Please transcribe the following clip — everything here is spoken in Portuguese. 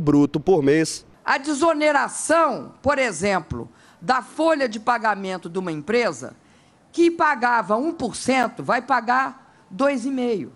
bruto por mês. A desoneração, por exemplo, da folha de pagamento de uma empresa que pagava 1%, vai pagar 2,5%.